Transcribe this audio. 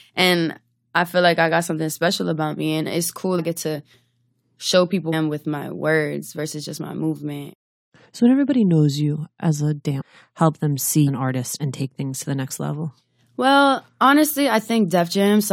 and I feel like I got something special about me. And it's cool get to show people am with my words versus just my movement. So, when everybody knows you as a dancer, help them see an artist and take things to the next level? Well, honestly, I think Def Jam